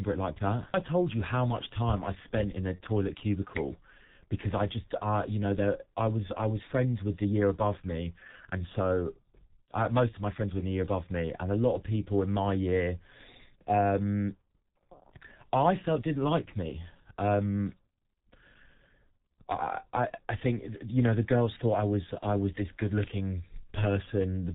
it like that. I told you how much time I spent in a toilet cubicle because I just, uh, you know, there I was I was friends with the year above me, and so uh, most of my friends were in the year above me, and a lot of people in my year, um, I felt didn't like me. Um, I, I I think you know the girls thought I was I was this good looking person.